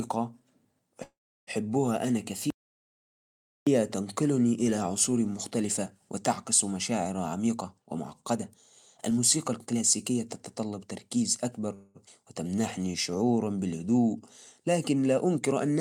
العصرية. ليش؟ لأنها تعكس الوقت اللي إحنا فيه، ودائماً فيها تنوع يناسب مزاجي. الموسيقى الكلاسيكية حلوة وراقية، بس أحس إنها تكون ثقيلة